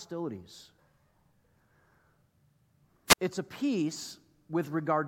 hostilities. It's a peace with regard